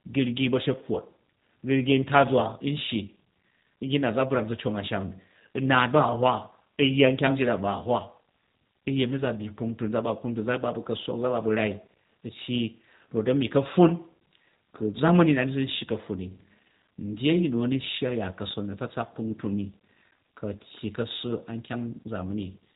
Girgi ba̱shekkwot, girgi ntazwa n shyi nyyi na za brang zu cong a̱nsham i u naat bu a̱hwa, u yya nkyang njit bu̱ a̱hwa uyemi za byyi kpungtun, uza ba be ka̱ssok uza ba bu rai, u tyyi, rot a̱mi ka̱pffun, ku zamani na ni zun shyi ka̱pffun ni, ndyi a̱yin nu a̱nu shyaya ka̱son, a̱tsatsak kpungtun ni, ku a̱tyyi kassa an kyang zamani